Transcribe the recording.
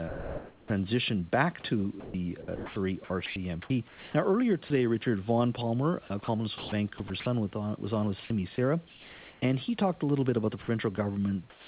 uh, transition back to the uh, Surrey RCMP. Now, earlier today, Richard Vaughn Palmer, columnist with the Vancouver Sun, was on, was on with Simi Sara, and he talked a little bit about the provincial government's